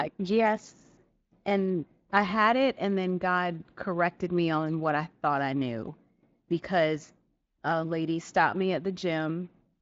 I yes. And I had it, and then God corrected me on what I thought I knew because a lady stopped me at the gym